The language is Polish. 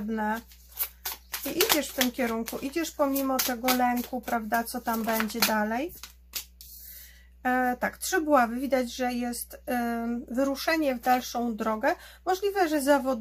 i idziesz w tym kierunku, idziesz pomimo tego lęku, prawda, co tam będzie dalej. E, tak, trzy buławy. Widać, że jest e, wyruszenie w dalszą drogę. Możliwe, że zawodowo,